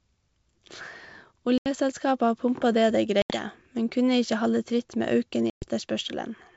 Oljeselskapa pumpa det dei greidde, men kunne ikkje halde tritt med auken etterspørselen.